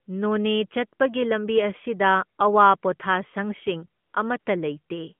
ꯅꯣꯅꯦ ꯆꯠꯄꯒꯤ ꯂꯝꯕꯤ ꯑꯁꯤꯗ ꯑꯋꯥ ꯄꯣꯊꯥꯁꯪꯁꯤꯡ ꯑꯃꯇ ꯂꯩꯇꯦ꯫